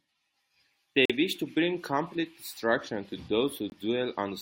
They wish to bring complete destruction to those who dwell on the